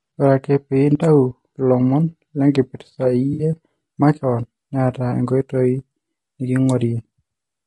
Ore ake peyie intau lomon lenkipirta iyie makeon neeta enkoitoi neking'orie.